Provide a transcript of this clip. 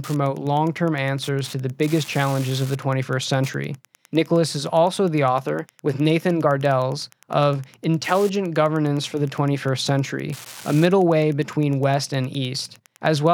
promote long term answers to the biggest challenges of the 21st century. Nicholas is also the author, with Nathan Gardels, of Intelligent Governance for the 21st Century, a middle way between West and East as well